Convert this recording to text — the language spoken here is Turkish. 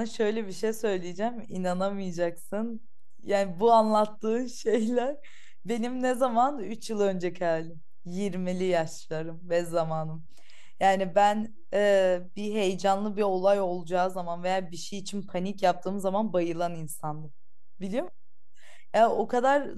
şöyle bir şey söyleyeceğim, inanamayacaksın. Yani bu anlattığın şeyler benim ne zaman 3 yıl önceki halim. yirmili yaşlarım ve zamanım. Yani ben e, bir heyecanlı bir olay olacağı zaman veya bir şey için panik yaptığım zaman bayılan insandım. Biliyor musun? Ya o kadar